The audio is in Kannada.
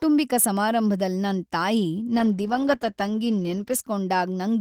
ಕೌಟುಂಬಿಕ ಸಮಾರಂಭದಲ್ ನನ್ ತಾಯಿ ನನ್ ದಿವಂಗತ ತಂಗಿನ್ ನೆನಪಿಸಿಕೊಂಡಾಗ್ ನಂಗ್